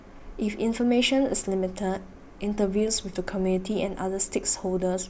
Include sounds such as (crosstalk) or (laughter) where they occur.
if information is limited interviews with the community and other (unintelligible)